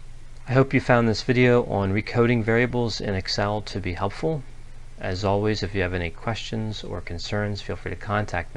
I hope you found this video on recoding variables in Excel to be helpful as always, if you have any questions or concerns, feel free to contact